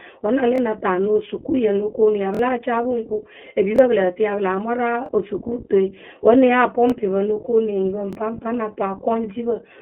wǝ́ ŋ na lɛ ŋ na taanɨ osukuuyǝ ŋ no koonu pɨ ya láa caa pɨ ŋ ku epipǝ pǝ lǝǝ tɨ pɨ ya láa mwaara osukuutooe wǝ́ ŋ ne yee apɔŋpɩpǝ ŋ no koonu enyipǝ ŋpaŋpa ŋ na tɔ akɔŋjipǝ ŋ